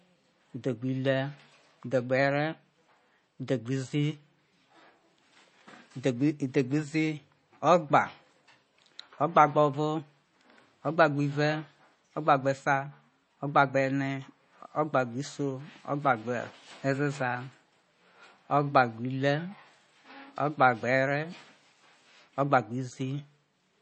udhe gbe-ile, udhegbo ere udhegbo izi udhegbizi ogba ogba gbo ovo ogba gbe ivo ogba gbe eva ogba gbe ene ogba gbe iso, ogba gbe ezeza, ogbaghe ile ogba gbe ezeza, ogba gbe ile ogba gbe ore, ogba gbe izi